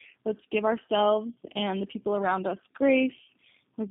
Let's give ourselves and the people around us grace as we